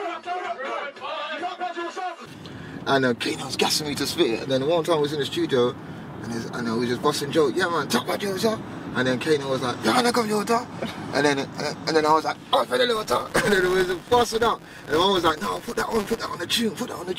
and uh, Kane was gassing me to spit it. And then one time I was in the studio, and, and I was just busting Joe, yeah man, top producer. And then Kane was like, "Yeah, come water," and then and then I was like, "Oh, for the water," and then it was busting out. And I was like, "No, put that on, put that on the tune, put that on the